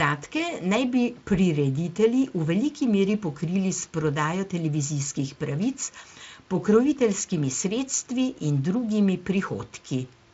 Izdatke naj bi prireditelji v veliki meri pokrili s prodajo televizijskih pravic, pokroviteljskimi sredstvi in drugimi prihodki.